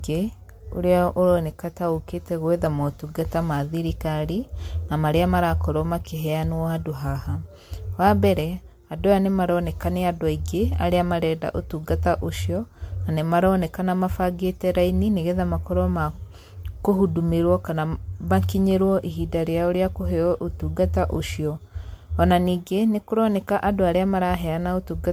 ũrĩa ũroneka ta ũkĩte gwetha motungata ma thirikari, na marĩa marakorwo makĩheanwo handũ haha. Wa mbere, andũ aya nĩ maroneka nĩ andũ aingĩ, arĩa marenda ũtungata ũcio, na nĩ maronekana mabangĩte raini nĩgetha makorwo ma kũhũndũmĩrwo, kana makinyĩrwo ihinda rĩao rĩa kũheeo ũtungata ũcio. Ona ningĩ, nĩ kũroneka andũ arĩa maraheana ũtungata